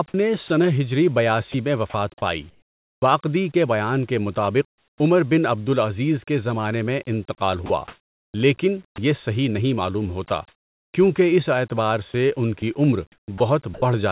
آپ نے سنہ ہجری بیاسی میں وفات پائی۔ واقدی کے بیان کے مطابق عمر بن عبد العزیز کے زمانے میں انتقال ہوا، لیکن یہ صحیح نہیں معلوم ہوتا کیونکہ اس اعتبار سے ان کی عمر بہت بڑھ